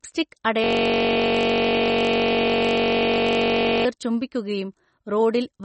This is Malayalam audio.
ലിപ്സ്റ്റിക്ക് ചുംബിക്കുകയും, റോഡിൽ